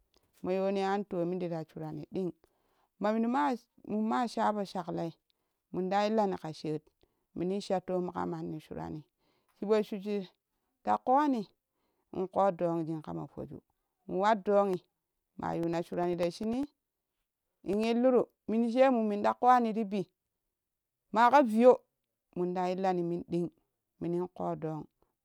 mo yoni antomi rashi yimmo gbee ri waru ƙa longku wen ƙa longku chibo mo yamma yoni antom chiboi mini ta shuro yiu shunim ma kan shim mo yoni antomi tira surani ɗing ma mimma mimma sha po shakloi minta illani ƙa sheef minin sha toom ƙa manni surani chibo shuji ta ƙowani iuko ɗong shin kama to ju in watdoh ma yuna surani ta shuuni in-illiru minu shemu minta ƙowani ti bei maka viyo minta illani min ɗing minin ƙoo doong